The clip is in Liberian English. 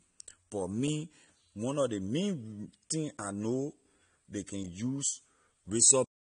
but me one nor ley main re- thing I know ley use razor